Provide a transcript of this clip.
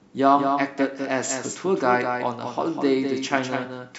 Yang acted as her tour guide on a holiday to China